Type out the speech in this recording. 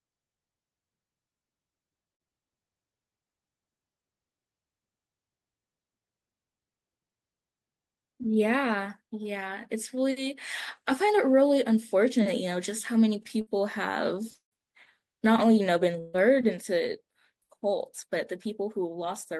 Yeah, yeah. It's really, I find it really unfortunate, you know, just how many people have not only, you know, been lured into cults, but the people who lost their